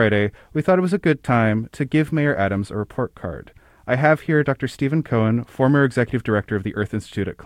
Friday, we thought it was a good time to give Mayor Adams a report card. I have here Dr. Stephen Cohen, former executive director of the Earth Institute at